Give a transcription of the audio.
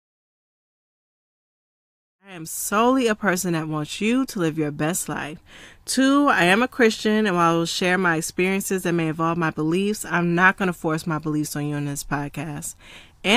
first, I am not a licensed therapist. I am solely a person that wants you to live your best life. Two, I am a Christian, and while I will share my experiences that may involve my beliefs, I'm not going to force my beliefs on you in this podcast.